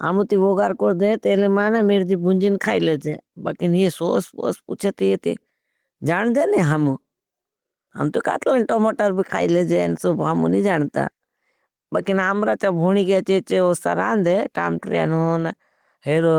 अमुति वोगार कोर दे, तेल माना मेर्जी भुञ्जीन खाईलेजे। बकिन ये सोस पूस पुछेती ये ते, जान जानी हम। हम तो कातलान टोमाटर भी खाईलेजे, अन सुभ हमु नी जानता। बकिन हमरा चाब हुणी गेचेचे वो सरान दे, टाम्टरिया नोन हेरो